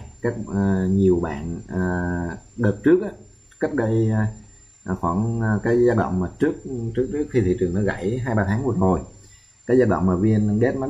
các à, nhiều bạn à, đợt trước á, cách đây à, à khoảng à, cái giai đoạn mà trước trước trước khi thị trường nó gãy hai ba tháng vừa rồi cái giai đoạn mà vn index nó